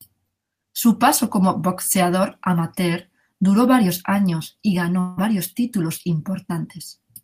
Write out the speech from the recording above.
Su paso como boxeador amateur duró varios años y ganó varios títulos importantes.